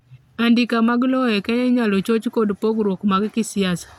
andika mag lowo Kenya inyalo choch kod pogruok mag kisiasa